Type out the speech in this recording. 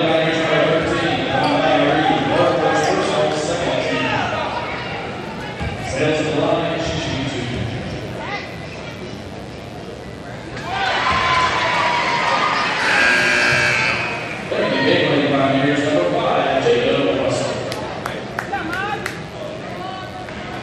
Yes.